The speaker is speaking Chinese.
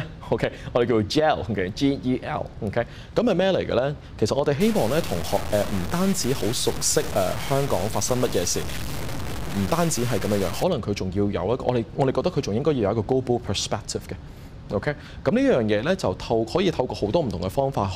，OK，我哋叫做 gel 嘅 g e l，OK，咁係咩嚟嘅咧？其實我哋希望咧同學誒唔單止好熟悉誒香港發生乜嘢事，唔單止係咁樣樣，可能佢仲要有一個我哋我哋覺得佢仲應該要有一個 global perspective 嘅。OK，咁呢樣嘢咧就透可以透過好多唔同嘅方法學